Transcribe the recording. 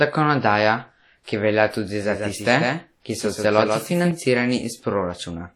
zakonodaja, ki velja tudi za tiste, ki so v celoti financirani iz proračuna.